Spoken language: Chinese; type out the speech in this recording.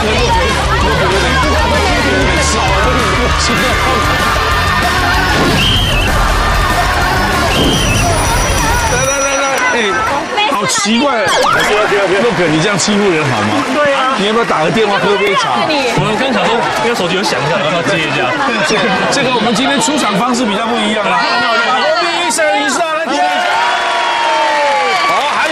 奇怪，陆哥你这样欺负人好吗？对啊，你要不要打个电话喝杯茶？我们刚想说，为手机有响一下，我要接一下。这个我们今天出场方式比较不一样啦。好，还